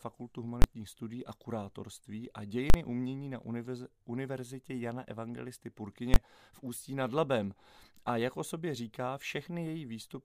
Fakultu humanitních studií a kurátorství a dějiny umění na univerz- Univerzitě Jana Evangelisty Purkyně v Ústí nad Labem. A jak o sobě říká, všechny její výstupy